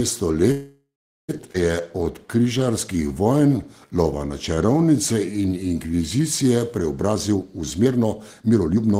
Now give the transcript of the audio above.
dvesto let, je od križarskih vojn, lova na čarovnice in inkvizicije preobrazil v zmerno, miroljubno